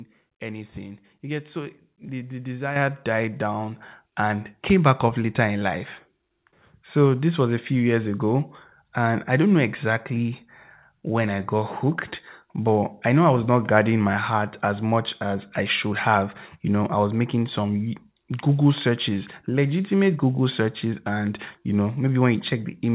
anything. You get so the, the desire died down and came back up later in life. So this was a few years ago, and I don't know exactly when I got hooked but I know I was not guarding my heart as much as I should have. You know, I was making some Google searches, legitimate Google searches, and you know, maybe when you check the